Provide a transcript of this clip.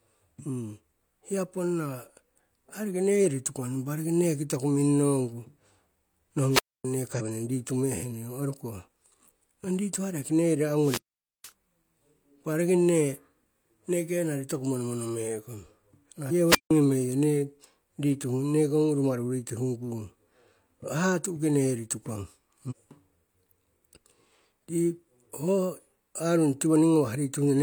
Hiya ponna ai roki neyori tukong impa roki neki toku minnong ku, nohung nekai yewoning ritume'e henuiyong oruko. Ong rituharei roki neyori agukori impa roki ne, nekenari toku monomono me'ekong. Nahah, yewoning gomeiyo nne rituhung, nekong rumaru rituhung kung. Haha'a tu'uki neyori tukong ni ho arung tiwoning gawah rituhungyo